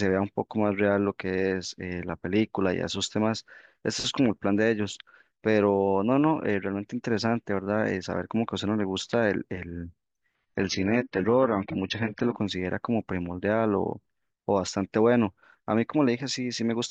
se vea un poco más real lo que es eh, la película y esos temas. Ese es como el plan de ellos. Pero no, no, eh, realmente interesante, ¿verdad? Eh, saber cómo que a usted no le gusta el, el- el cine de terror, aunque mucha gente lo considera como primordial o, o bastante bueno. A mí, como le dije, sí, sí me gusta